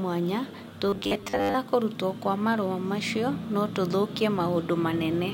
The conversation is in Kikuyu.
mwanya, tũngĩeterera kũrutwo kwa marũa macio, no tũthũkie maũndũ manene